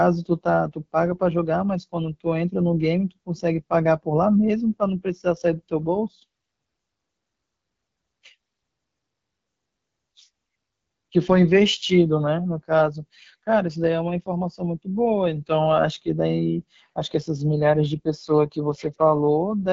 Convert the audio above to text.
caso, tu tá, tu paga para jogar, mas quando tu entra no game, tu consegue pagar por lá mesmo para não precisar sair do teu bolso, que foi investido, né, no caso. Cara, isso daí é uma informação muito boa. Então, acho que daí, acho que essas milhares de pessoas que você falou devem